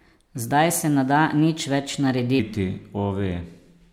Zdaj se ne da nič več narediti, Ove.